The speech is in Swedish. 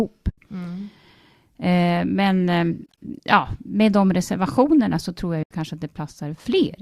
ihop. Mm. Eh, men eh, ja, med de reservationerna så tror jag kanske att det passar fler